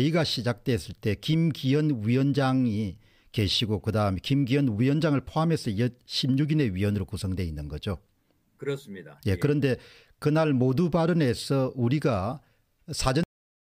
회의가 시작됐을 때 김기현 위원장이 계시고 그다음에 김기현 위원장을 포함해서 16인의 위원으로 구성돼 있는 거죠. 그렇습니다. 예, 예. 그런데 그날 모두 발언에서 우리가 사전투표와